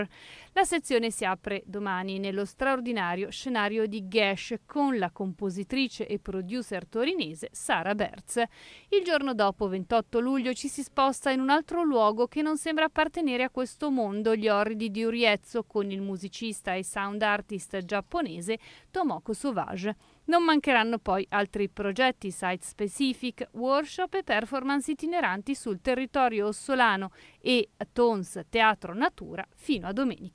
La sezione si apre domani nello straordinario scenario di Gash con la compositrice e producer torinese Sara Bertz. Il giorno dopo, 28 28 luglio ci si sposta in un altro luogo che non sembra appartenere a questo mondo, gli orridi di Uriezzo, con il musicista e sound artist giapponese Tomoko Sauvage. Non mancheranno poi altri progetti site specific, workshop e performance itineranti sul territorio ossolano e Tons Teatro Natura fino a domenica.